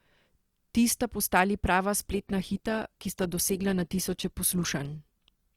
Ti sta postali prava spletna hita, ki sta dosegla na tisoče poslušanj.